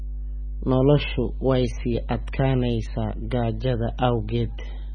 Noloshu way sii adkaanaysaa gaajada awgeed.